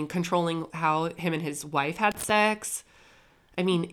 controlling how him and his wife had sex. I mean,